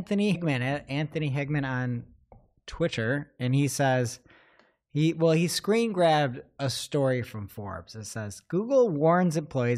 Anthony Higman at Anthony Higman on Twitter, and he says, he well, he screen grabbed a story from Forbes that says Google warns employees